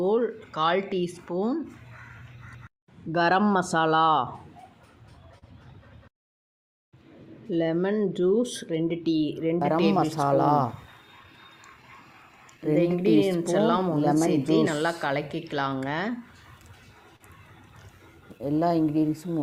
கால் teaspoon garam masala lemon juice ரெண்டு டீ ரெண்டு கரம் மசாலா இந்த இன்க்ரீடியன்ஸ் எல்லாம் சேர்த்து நல்லா கலக்கிக்கலாங்க எல்லா இன்க்ரீடியன்ஸும்